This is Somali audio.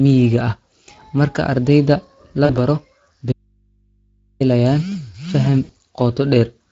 miyiga ah. Marka ardayda la baro helayaan faham qoto dheer